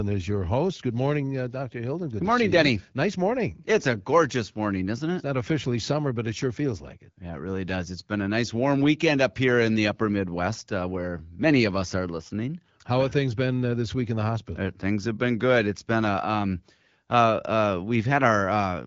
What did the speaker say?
is your host. Good morning, uh, Dr. Hilden. Good, good morning, Denny. You. Nice morning. It's a gorgeous morning, isn't it? It's not officially summer, but it sure feels like it. Yeah, it really does. It's been a nice warm weekend up here in the upper Midwest uh, where many of us are listening. How have things been uh, this week in the hospital? Uh, things have been good. It's been a. Um, uh, uh, we've had our uh,